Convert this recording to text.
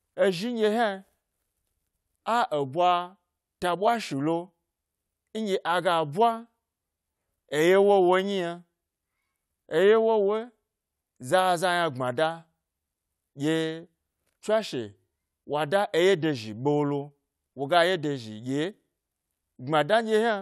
ezhi nɗye hna a e ɓwa tabwa shilo, nɗye aga ɓwa eye wowo nyi yna, eye wowoi zaza yna gbmada ɗye tswashe, wada eye dozhi ɓewolo woga eye dozhi ɗye gbmada nɗye yna,